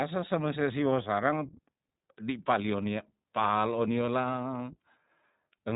se seme sesiwow sarang di palio neya paloon niola